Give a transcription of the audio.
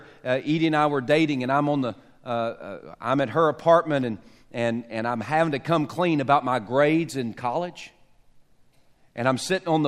uh, Edie and I were dating, and I'm on the uh, uh I'm at her apartment, and and and I'm having to come clean about my grades in college. And I'm sitting on the